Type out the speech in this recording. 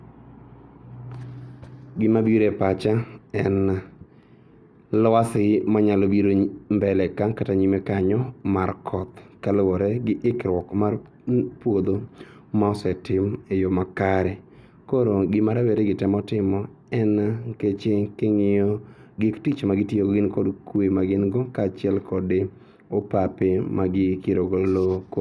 Gimabire pacha en luasi manyalobiro mbele ka kata nyime kanyo mar koth kaluore gi ikruok mar puodho mosetim e yoo makare koro gima rawere gi temo timo en kech king'iyo gik tich ma gitiyogo gin kod kue magingo kachiel kod opape magikirogo loo